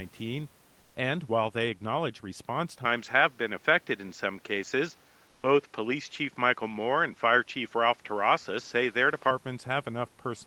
19. And while they acknowledge response times have been affected in some cases, both Police Chief Michael Moore and Fire Chief Ralph Terrazas say their departments have enough personnel